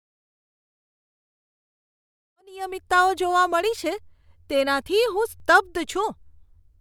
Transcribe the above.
આ દસ્તાવેજોમાં મને જે અનિયમિતતાઓ જોવા મળી છે, તેનાથી હું સ્તબ્ધ છું.